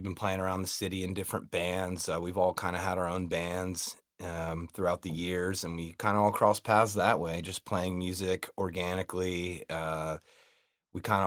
been playing around the city in different bands. Uh, we've all kind of had our own bands um, throughout the years, and we kind of all crossed paths that way, just playing music organically. Uh, we kind of